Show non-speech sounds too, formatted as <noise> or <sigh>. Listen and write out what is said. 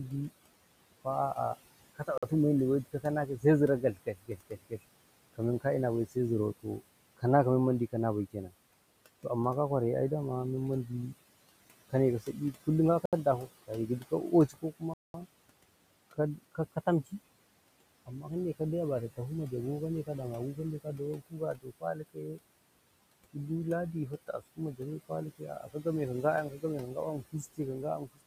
mendi faa, a'ah, ko ta ba tu mai Nni bay na zirau gal-gal-gal ka men ka ina bay, sai zirau, <laughs> toh kana ka men mendi ka na bay, toh amman ka kwara yee, men mendi ka ne ka ƃee, kullum ga ka dafe, kaigidi ka oci ko kuma tamci, amman ka ne ka tufu ma Jagau kan de ka damagun, kan de ka dagon-kuka tu ka walu ka yee, aluu ladi fatta asuku ma Jagay ka walu kaya, kan game ka gayan, ku ziti kaga yan ku